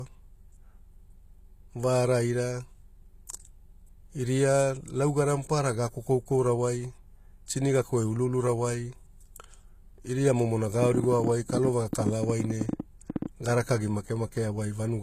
va araira, geria laugane maparara gakokorawai tini ga koe iluilura wai, iria momona gao rigoawai kalova gakalawai ne garakagi makemakea wai vanuga